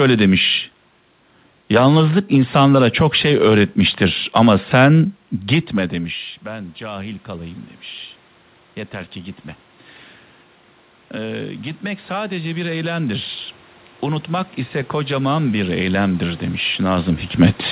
şöyle demiş. Yalnızlık insanlara çok şey öğretmiştir ama sen gitme demiş. Ben cahil kalayım demiş. Yeter ki gitme. Ee, gitmek sadece bir eylemdir. Unutmak ise kocaman bir eylemdir demiş Nazım Hikmet.